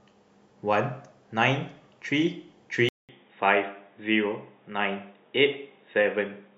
one nine three three five zero nine eight seven